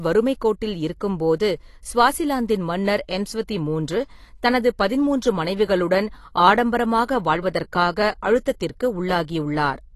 வறுமைக் கோட்டில் இருக்கும்போது, ​​ஸ்வாசிலாந்தின் மன்னர், எம்ஸ்வதி மூன்று , தனது பதின்மூன்று மனைவிகளுடன் ஆடம்பரமாக வாழ்வதற்காக அழுத்தத்திற்கு உள்ளாகியுள்ளார்.